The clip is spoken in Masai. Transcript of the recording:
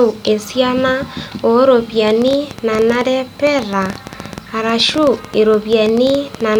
esiana o ropiani nanare peeta arashu iropiani